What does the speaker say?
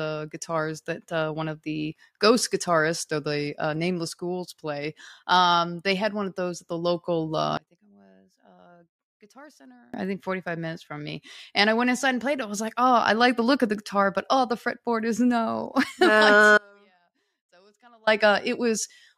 the guitars that uh, one of the ghost guitarists or the uh, nameless ghouls play. Um, they had one of those at the local uh, I think it was uh Guitar Center, I think 45 minutes from me. And I went inside and played it. I was like, oh, I like the look of the guitar, but oh, the fretboard is no. Um. like, so, like, uh, it was